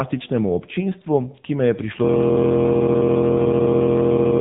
fantastičnemu občinstvu, ki me je prišlo